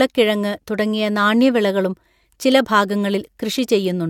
ഉരുളക്കിഴങ്ങ് തുടങ്ങിയ നാണ്യവിളകളും ചില ഭാഗങ്ങളിൽ കൃഷി ചെയ്യുന്നുണ്ട്.